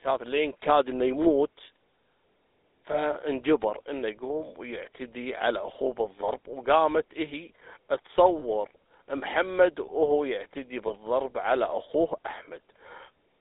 ثلاث لين كاد انه يموت فانجبر انه يقوم ويعتدي على اخوه بالضرب وقامت اهي إيه تصور محمد وهو يعتدي بالضرب على اخوه احمد